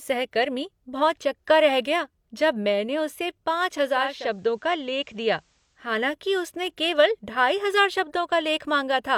सहकर्मी भौंचक्का रह गया जब मैंने उसे पाँच हजार शब्दों का लेख दिया, हालांकि उसने केवल ढाई हजार शब्दों का लेख मांगा था।